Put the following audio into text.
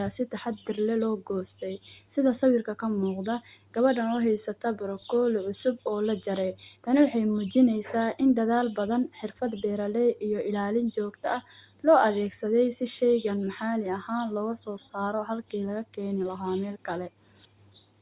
si taxaddar leh loo goostay. Sida sawirka ka muuqda gawadhan oo heysta boroccoli cusub oo la jaray ,tani waxeey muujineysaa in dadaal badan, xirfad beeraleey iyo ilaalin joogta ah loo adeegsaday si sheygan maxalli ahaan looga soo saaro halki laga keeni lahaa meel kale